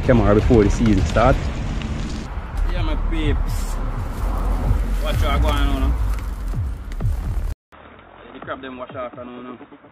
camera before the season starts. Yeah, my peeps. Watch how I go on now. The crab them wash off and now.